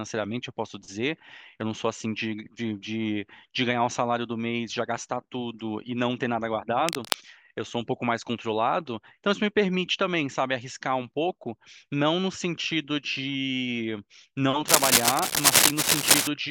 financeiramente, eu posso dizer. Eu não sou assim de, de, de, de ganhar o salário do mês, já gastar tudo e não ter nada guardado. Eu sou um pouco mais controlado, então isso me permite também, sabe, arriscar um pouco, não no sentido de não trabalhar, mas sim no sentido de